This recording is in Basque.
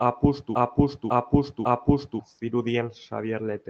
zirudien Xabier Lete.